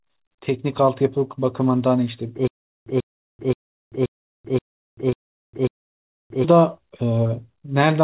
teknik altyapı bakımından işte orada e, nereden